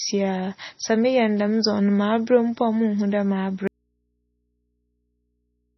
seseiara. Sɛ meyɛ no dɛm dze a, ͻno m'aberɛ mpo a munnhu dɛ m'aberɛ